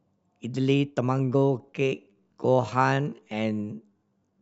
Idili Tamago Kake Gohan and